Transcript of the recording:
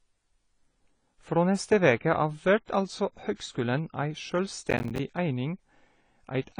Frå neste veke av vert altså høgskulen ei sjølvstendig eining, eit